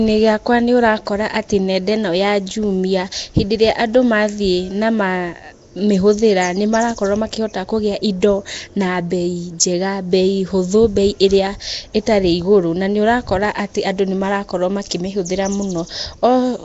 gĩakwa nĩ ũrakora atĩ nenda ĩno ya JUMIA hĩndĩ ĩrĩa andũ mathiĩ na mamĩhũthĩra nĩ marakorwo makĩhota kũgĩa indo na mbei njega mbei hũthũ, mbei ĩrĩa ĩtarĩ igũrũ. Na nĩ ũrakora atĩ andũ nĩ marakorwo makĩmĩhũthĩra mũno.